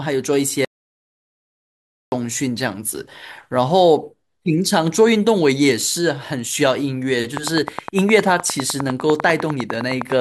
还有做一些重训这样子。然后平常做运动，我也是很需要音乐，就是音乐它其实能够带动你的那